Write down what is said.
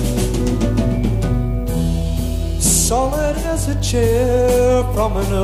share from an